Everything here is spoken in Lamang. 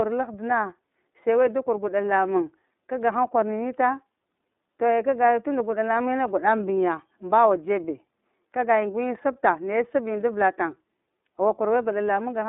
lo ahɗana se weɗ da kor gwaɗa lamuŋ kag ga haŋ kwarin, ta to ka ga yiŋ tun nda gwaɗa lamuŋe na gwada mbuŋ ya mbawa dzebe ka ga yiŋ guyiŋ sabta na ye sab yiŋ da vəla tay awa kwara weɗ gwaɗa lamuŋ gaghan